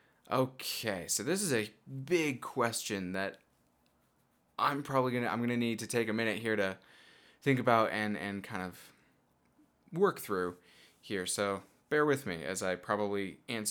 Okay, so this is a big question that I'm probably gonna I'm gonna need to take a minute here to think about and and kind of work through here. So bear with me as I probably answer